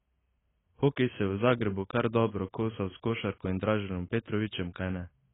Hokej se je v Zagrebu kar dobro kosal s košarko in Draženom Petrovićem, kajne?